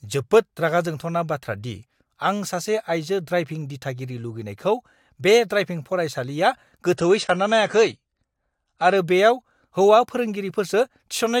जोबोद रागा जोंथावना बाथ्रा दि आं सासे आइजो ड्राइभिं-दिथागिरि लुबैनायखौ बे ड्राइभिं फरायसालिआ गोथौवै सानना नायाखै, आरो बेयाव हौवा-फोरोंगिरिफोरसो थिसन्नाय